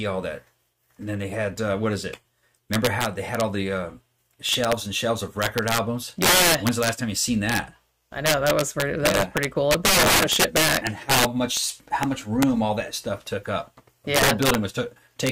all that. And then they had uh, what is it? Remember how they had all the uh, shelves and shelves of record albums? Yeah. When's the last time you seen that? I know that was pretty, that yeah. was pretty cool. It brought a yeah. lot of shit back. And how much how much room all that stuff took up? Yeah. The whole building was took, taken